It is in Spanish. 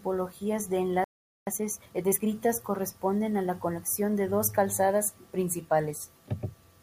tipologías de enlaces descritas corresponden a la conexión de dos calzadas principales.